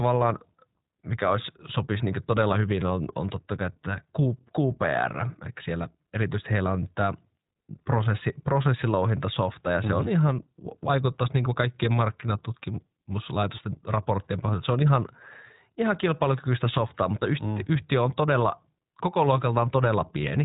tavallaan, mikä olisi, sopisi niin todella hyvin, on, on totta kai että QPR. Eli siellä erityisesti heillä on tämä prosessi, prosessilouhintasofta ja se mm. on ihan, vaikuttaisi niin kuin kaikkien markkinatutkimuslaitosten raporttien pohjalta, se on ihan, ihan kilpailukykyistä softaa, mutta yhti, mm. yhtiö on todella, koko luokaltaan todella pieni.